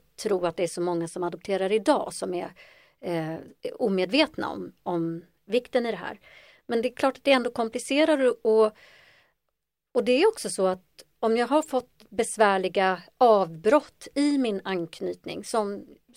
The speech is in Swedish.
tro att det är så många som adopterar idag som är eh, omedvetna om, om vikten i det här. Men det är klart att det ändå komplicerar och, och det är också så att om jag har fått besvärliga avbrott i min anknytning som,